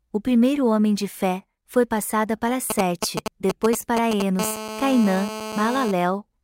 o primeiro homem de fé, foi passada para Sete, depois para Enos, Cainã, Malalel,